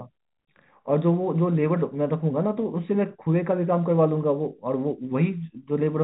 और जो वो जो लेबर मैं रखूंगा ना तो उससे मैं खुए का भी काम करवा लूंगा वो और वो वही जो लेबर